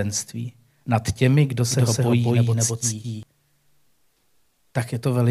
nad těmi, kdo se ho bojí nebo ctí tak je to